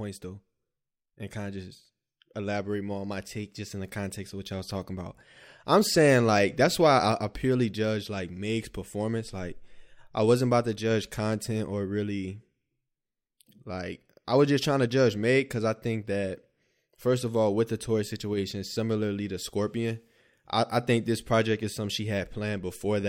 points though, and kind of just elaborate more on my take just in the context of what y'all was talking about. I'm saying like that's why I, I purely judge like Meg's performance. Like I wasn't about to judge content or really like I was just trying to judge Meg because I think that first of all with the Tory situation, similarly to Scorpion, I, I think this project is something she had planned before that